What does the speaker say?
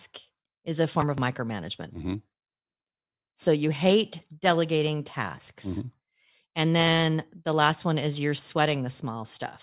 is a form of micromanagement. Mm-hmm. So you hate delegating tasks. Mm-hmm. And then the last one is you're sweating the small stuff.